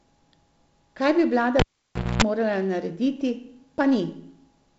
Kaj bi vlada morala narediti, pa ni?